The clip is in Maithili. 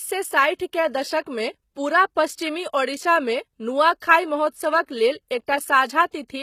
सए साठि के दशकमे पूरा पश्चिमी ओडिशामे नुआखाई महोत्सवक लेल एकटा साझा तिथि